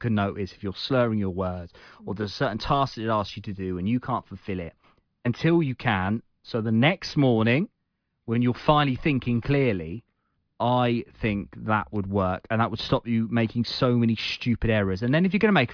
can notice if you're slurring your words or there's a certain task that it asks you to do and you can't fulfill it until you can. So the next morning, when you're finally thinking clearly, I think that would work and that would stop you making so many stupid errors. And then if you're going to make